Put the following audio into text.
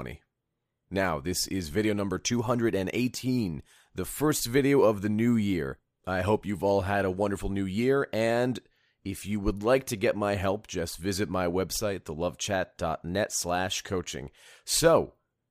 Now, this is video number 218, the first video of the new year. I hope you've all had a wonderful new year, and if you would like to get my help, just visit my website, thelovechat.net slash coaching. So,